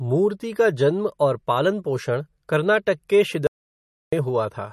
मूर्ति का जन्म और पालन पोषण कर्नाटक के शिदलाघट्टा में हुआ था।